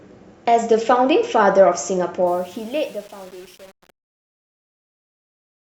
as the founding father of Singapore he laid the foundation for Singapore's development